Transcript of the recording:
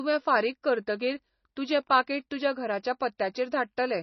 तुवें फारीक करतकीर, तुजें पाकीट तुज्या घराच्या पत्त्याचेर धाडटले.